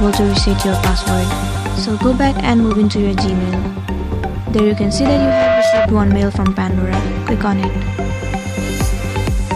able to reset your password so go back and move into your gmail there you can see that you have received one mail from pandora click on it